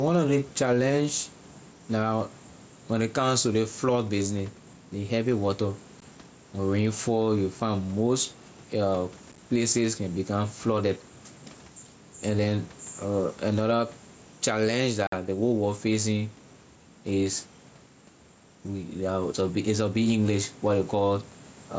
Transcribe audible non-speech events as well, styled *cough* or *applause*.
of ley challenge *unintelligible* when ley comes to ley flood business ley heavy water when rain fall you find most *hesitation* places will become flooded and then *hesitation* another challenge that ley whole world facing is *hesitation* is a big english what ley call *hesitation*